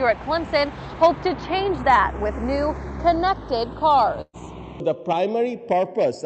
at Clemson hope to change that with new connected cars. The primary purpose